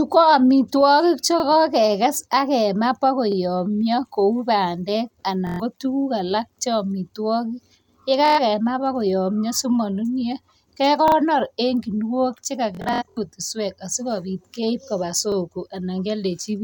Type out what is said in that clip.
ko amitwogik che koges ak kema bo koyamyo kuo bandek anan ko tuguk alak che amitwogik. Ye kagema bo koyamyo simanunio, kegonor en kuniok che kagirat kutuswek asigopit keip koba soko anan kialdechi